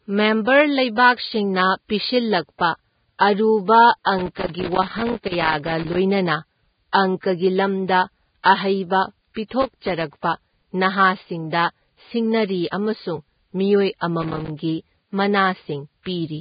Member ꯂꯩꯕꯥꯛꯁꯤꯡꯅ ꯄꯤꯁꯤꯜꯂꯛꯄ ꯑꯔꯨꯕ ꯑꯪꯀꯒꯤ ꯋꯥꯍꯪ ꯀꯌꯥꯒ ꯂꯣꯏꯅꯅ ꯑꯪꯀꯒꯤ ꯂꯝꯗ ꯑꯍꯩꯕ ꯄꯤꯊꯣꯛꯆꯔꯛꯄ ꯅꯍꯥꯁꯤꯡꯗ ꯁꯤꯡꯅꯔꯤ ꯑꯃꯁꯨꯡ ꯃꯤꯑꯣꯏ ꯑꯃꯃꯝꯒꯤ ꯃꯅꯥꯁꯤꯡ ꯄꯤꯔꯤ꯫